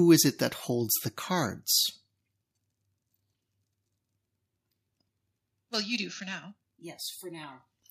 is it that holds the cards? Well, you do for now. Yes, for now.